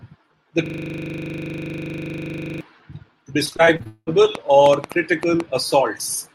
The to describe verbal or critical assaults.